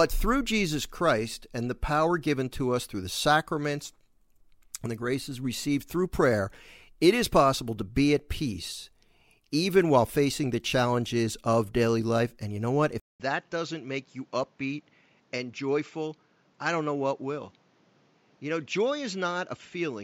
But through Jesus Christ and the power given to us through the sacraments and the graces received through prayer, it is possible to be at peace even while facing the challenges of daily life. And you know what? If that doesn't make you upbeat and joyful, I don't know what will. You know, joy is not a feeling,